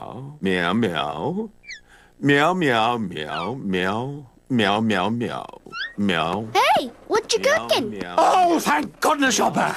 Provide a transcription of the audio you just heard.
meow, meow, meow. Meow, meow, meow, meow. Meow, meow, meow, meow. Hey, what you cooking? oh, thank goodness you're back.